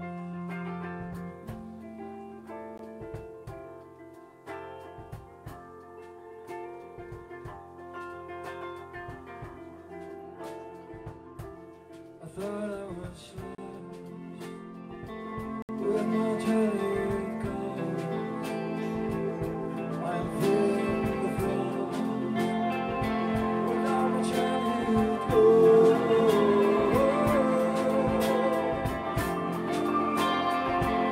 thought I was